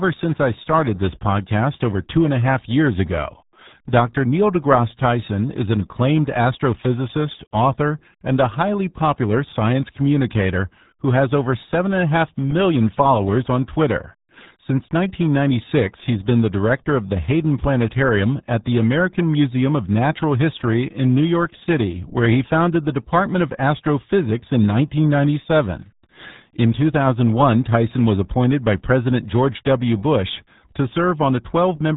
since I started this podcast over two and a half years ago. Dr. Neil deGrasse Tyson is an acclaimed astrophysicist, author, and a highly popular science communicator who has over 7.5 million followers on Twitter. Since 1996, he's been the director of the Hayden Planetarium at the American Museum of Natural History in New York City, where he founded the Department of Astrophysics in 1997. In 2001, Tyson was appointed by President George W. Bush to serve on a 12 member